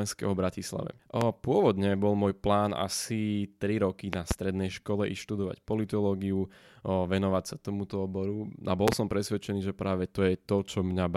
Komenského v Bratislave. O, pôvodne bol môj plán asi 3 roky na strednej škole ísť študovať politológiu, o, venovať sa tomuto oboru a bol som presvedčený, že práve to je to, čo mňa